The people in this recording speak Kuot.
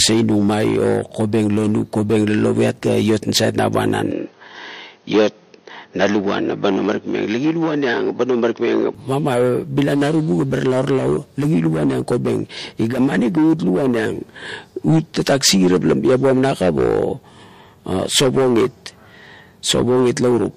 pasainung mai kobeng la onup kobeng lo lopiat ga liot nasait na panau iot na luguan eba no marikmeng, lagu luguan iang? Eba nomarikmeng, mama bila narubu ga ba tala orala, lagi luguan iang kobeng, iugiamani ga ut luguan iang, ut tatak sigarap la iabuan nakap o sapong it, sapong it naurup